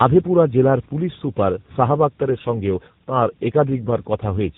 মাধেপুরা জেলার police super Sahab আখতারের সঙ্গেও তাঁর একাধিকবার কথা হয়েছে